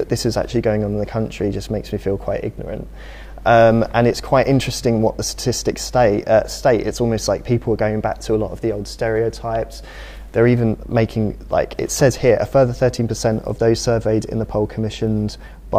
this is actually going on in the country just makes me feel quite ignorant. Um, and it's quite interesting what the statistics state, uh, state. It's almost like people are going back to a lot of the old stereotypes. They're even making, like it says here, a further 13% of those surveyed in the poll commissioned